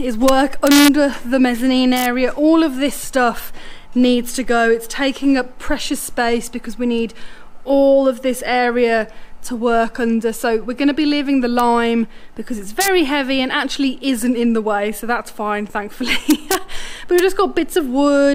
is work under the mezzanine area. All of this stuff needs to go. It's taking up precious space because we need all of this area to work under. So we're going to be leaving the lime because it's very heavy and actually isn't in the way. So that's fine, thankfully. but we've just got bits of wood,